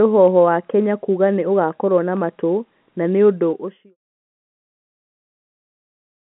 rũhuho wa Kenya kuuga nĩ ũgũkorũo na matu na nĩ ũndũ ũcio andũ nĩ kũheo ũtaaro wa kwĩhumba